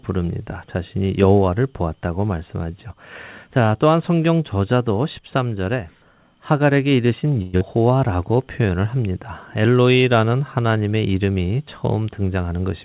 부릅니다. 자신이 여호와를 보았다고 말씀하죠. 자, 또한 성경 저자도 13절에 하갈에게 이르신 여호와라고 표현을 합니다. 엘로이라는 하나님의 이름이 처음 등장하는